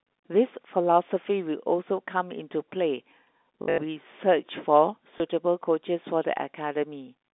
this philosophy will also come into play when we search for suitable coaches for the academy